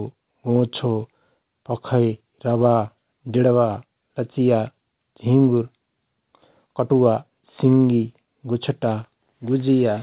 गोंछो, पखै, रवा, डिणवा, लचिया, झिंगुर, कटुवा, सिंगी, गुछटा, गुजिया